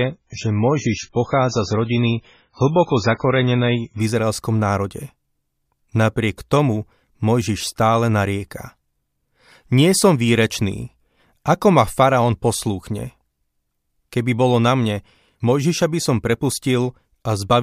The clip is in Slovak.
že Mojžiš pochádza z rodiny hlboko zakorenenej v izraelskom národe. Napriek tomu Mojžiš stále narieka. Nie som výrečný. Ako ma faraón poslúchne? Keby bolo na mne, Mojžiša by som prepustil a zbavil